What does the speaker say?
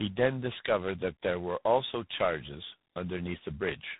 He then discovered that there were also charges underneath the bridge.